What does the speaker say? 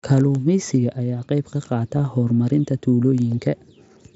Kalluumeysiga ayaa ka qayb qaata horumarinta tuulooyinka.